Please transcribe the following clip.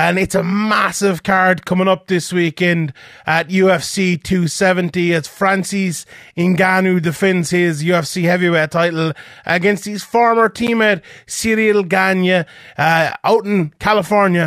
And it's a massive card coming up this weekend at UFC 270 as Francis Ngannou defends his UFC heavyweight title against his former teammate Ciryl Gane. Uh, out in California,